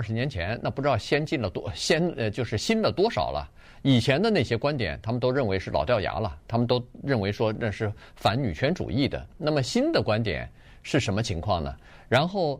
十年前那不知道先进了多先呃就是新了多少了。以前的那些观点，他们都认为是老掉牙了，他们都认为说那是反女权主义的。那么新的观点是什么情况呢？然后